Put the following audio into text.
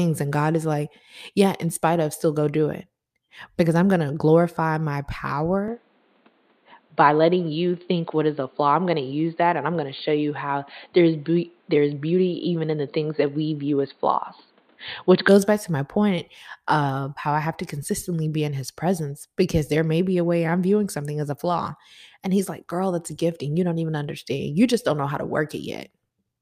things. And God is like, yeah, in spite of, still go do it because I'm going to glorify my power by letting you think what is a flaw i'm going to use that and i'm going to show you how there's be- there's beauty even in the things that we view as flaws which goes back to my point of how i have to consistently be in his presence because there may be a way i'm viewing something as a flaw and he's like girl that's a gift and you don't even understand you just don't know how to work it yet